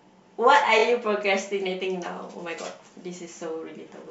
what are you procrastinating now oh-my-god this is so relatable